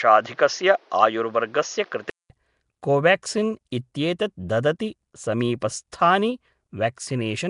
आयुर्वर्गस्य कृते कोवेक्सिन् इत्येतत् ददति समीपस्थानि वेक्सिनेशन्